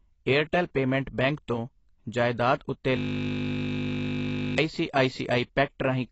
Airtel payment bank ਤੋਂ ਜਾਇਦਾਦ ਉੱਤੇ ਆਈ C I C I packet ਰਾਹੀਂ